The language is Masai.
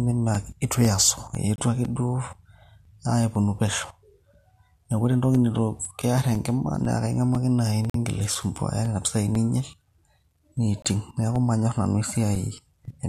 naa itu iasu keetuo pesho neeku ore entoki neitukiar enkima naa ing'amu ake naaji nisumbuaya nena pisai niinyal neiting' neeku maanyor nanu esiai e